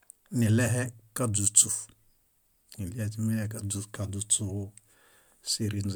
niɭehe káźuśu, niɭieźimeɭe ka- káźuśuġom sirinźe,